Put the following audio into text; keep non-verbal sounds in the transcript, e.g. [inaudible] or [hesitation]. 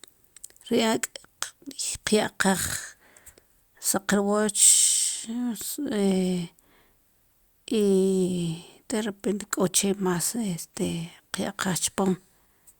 ri ak' qyaqaj saqrwoch [hesitation] i derepent k'o che mas este qyaqaj chpom